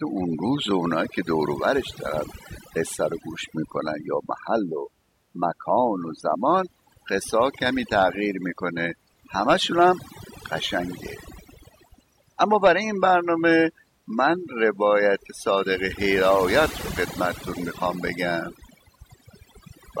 اون روز و اونایی که دوروبرش دارن قصه رو گوش میکنن یا محل و مکان و زمان قصه کمی تغییر میکنه همشون هم قشنگه اما برای این برنامه من روایت صادق حیرایت رو خدمتتون میخوام بگم و